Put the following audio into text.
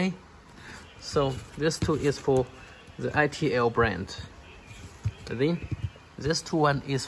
so this two is for the ITL brand and then this two one is